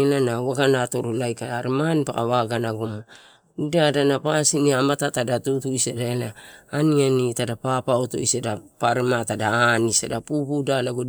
paka waga gonoa. Nida adana pasin amatai tada tutusada elae aniania tada papautosada, paparemai da ani sada pupuda